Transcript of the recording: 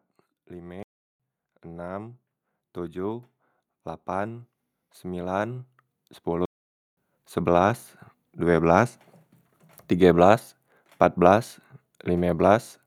lime, enam, tojoh, lapan, sembilan, sepoloh, sebelas, due belas, tige belas, mpat belas, lime belas,